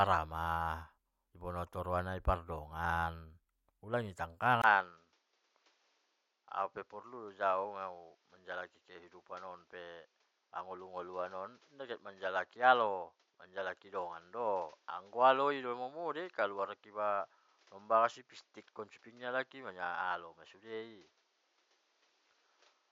paramah. pokokna i pardongan ulang i tangkangan, au pe porlu jo yau manjalaki kehidupan on manjalaki hangoluan on nda manjalaki alo manjalaki dongan do, anggo alo i do momo doi, kaluar iba sian bagas i non i pistikkon non suping ni halak i, jadi alo doi,